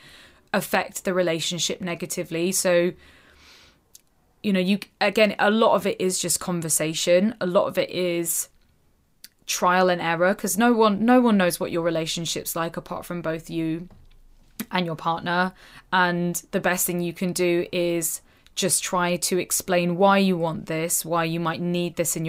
affect the relationship negatively. So you know you again a lot of it is just conversation a lot of it is trial and error because no one no one knows what your relationship's like apart from both you and your partner and the best thing you can do is just try to explain why you want this why you might need this in